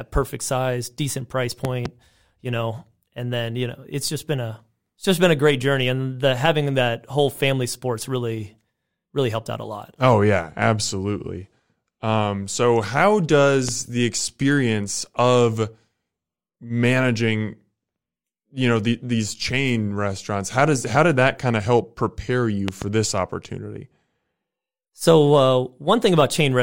that perfect size, decent price point. You know, and then you know it's just been a it's just been a great journey and the having that whole family sports really really helped out a lot. Oh yeah, absolutely. Um, so, how does the experience of managing, you know, the, these chain restaurants? How does how did that kind of help prepare you for this opportunity? So, uh, one thing about chain